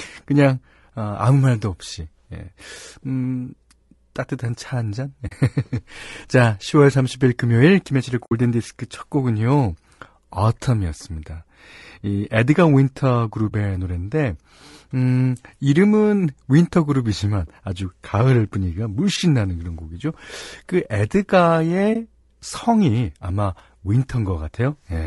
그냥 아, 아무 말도 없이. 예. 음, 따뜻한 차 한 잔? 자, 10월 30일 금요일 김현철의 골든디스크 첫 곡은요. 어텀이었습니다. 이 에드가 윈터 그룹의 노래인데 음, 이름은 윈터 그룹이지만 아주 가을 분위기가 물씬 나는 그런 곡이죠. 그 에드가의 성이 아마 윈터인 것 같아요. 예.